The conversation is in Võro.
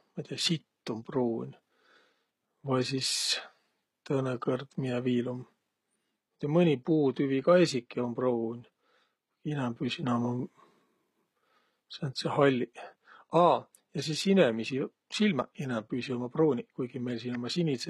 ma'i tiiäq, sitt um pruun, vai sis tõõnõkõrd miä viil um? Ma'i tiiäq, mõni puutüvi kah esiki um pruun. Inämbüisi nä ummaq sääntseq halliq. Aa! Ja sis inemiisi õ- silmäq inämbüisi ummaq pruuniq, kuigi meil siin ummaq sinidseq